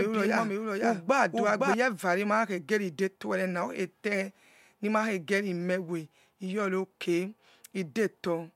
maybe emomeh you ha ugbadua gbe yevare magerideto evene okhete nimakhejieri me we yori okay deto